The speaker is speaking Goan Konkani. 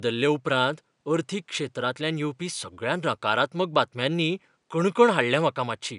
बदल्ले उपरांत अर्थीक क्षेत्रांतल्यान येवपी सगळ्या नकारात्मक बातम्यांनी कणकण हाडल्या म्हाका मातशी.